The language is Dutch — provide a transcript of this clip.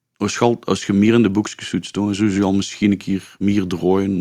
als je, als je meer in de boekjes zoet, zo zou je al misschien een keer meer drooien.